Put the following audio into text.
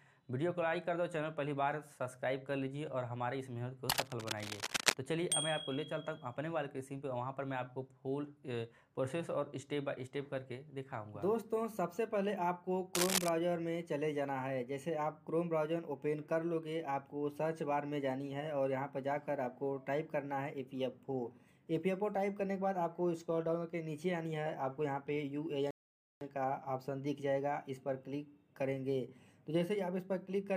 video को like कर दो चैनल पहली बार सब्सक्राइब कर लीजिए और हमारी इस मेहनत को सफल बनाइए तो चलिए अब मैं आपको ले चलता हूँ अपने वाले कृषि पे वहाँ पर मैं आपको फुल प्रोसेस और स्टेप बाय स्टेप करके दिखाऊंगा दोस्तों सबसे पहले आपको क्रोम ब्राउजर में चले जाना है जैसे आप क्रोम ब्राउजर ओपन कर लोगे आपको सर्च बार में जानी है और यहाँ पर जाकर आपको टाइप करना है A P F O A P F O type करने के बाद आपको स्क्रॉल डाउन करके नीचे आनी है आपको यहाँ पे यू ए एन का ऑप्शन दिख जाएगा इस पर क्लिक करेंगे तो जैसे ही आप इस पर क्लिक